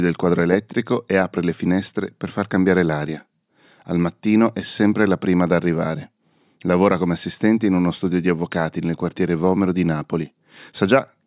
del quadro elettrico e apre le finestre per far cambiare l'aria. Al mattino è sempre la prima ad arrivare. Lavora come assistente in uno studio di avvocati nel quartiere Vomero di Napoli. Sa già